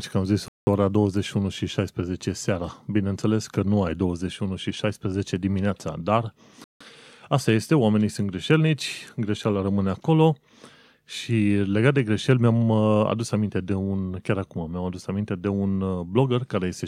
că am zis ora 21 și 16 seara. Bineînțeles că nu ai 21 și 16 dimineața, dar Asta este, oamenii sunt greșelnici, greșeala rămâne acolo și legat de greșeli mi-am uh, adus aminte de un, chiar acum, mi-am adus aminte de un uh, blogger care este